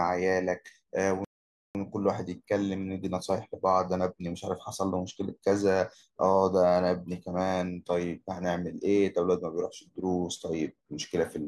عيالك آه، وان كل واحد يتكلم ندي نصايح لبعض انا ابني مش عارف حصل له مشكله كذا اه ده انا ابني كمان طيب هنعمل ايه طب الواد ما بيروحش الدروس طيب مشكله في